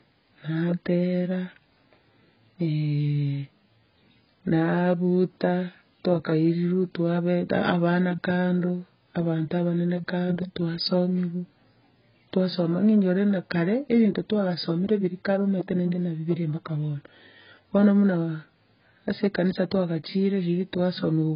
natera, naabuta, twakairirwe twabeta abana kando, abanto abanene kando, twasomiwa, twasoma, ng'inyore buna kare, ebinto twagasomire biria kare omanyete naende nabi bire mpaka bono. Bono buna ase ekanisa twagachirie riria twasomiwa